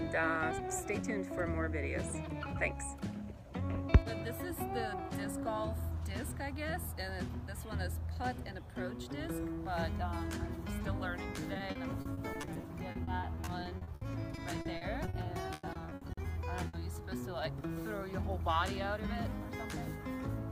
uh, stay tuned for more videos. Thanks. this is the disc golf disc, I guess, and this one is putt and approach disc, but um, I'm still learning today and I'm still trying to get that one right there. And um, I don't know, you're supposed to like throw your whole body out of it or something.